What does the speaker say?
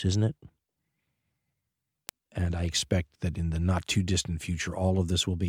isn't it? And I expect that in the not too distant future, all of this will be